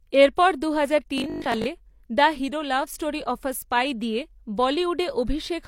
এরপর দুহাজার তিন সালে ‘the hero love story of a spy’ দিয়ে বলিউডে অভিষেক